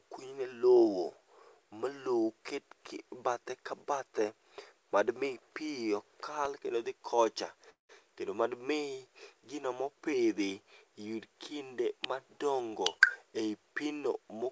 kunyne lowo malowo oket e bathe ka bathe madmi pi ok kal kendo dhi kocha kendo madmi gino mopidhi yud kinde mar dongo ei pigno